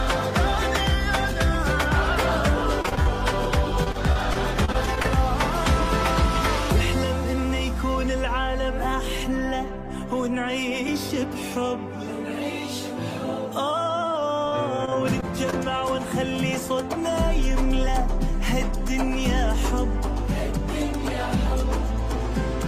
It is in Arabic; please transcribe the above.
بحب ونعيش بحب آه ونتجمع ونخلي صوتنا يملأ هالدنيا حب